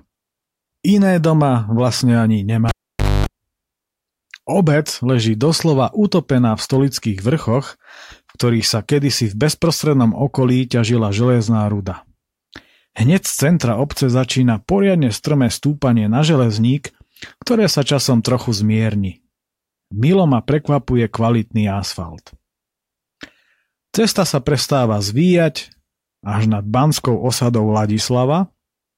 Iné doma vlastne ani nemáme. Obec leží doslova utopená v stolických vrchoch, v ktorých sa kedysi v bezprostrednom okolí ťažila železná ruda. Hneď z centra obce začína poriadne strmé stúpanie na železník, ktoré sa časom trochu zmierni. Milo ma prekvapuje kvalitný asfalt. Cesta sa prestáva zvíjať až nad Banskou osadou Ladislava,